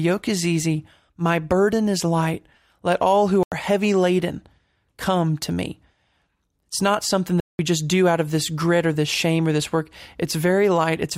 yoke is easy, my burden is light. Let all who heavy laden come to me. It's not something we just do out of this grit or this shame or this work. It's very light, it's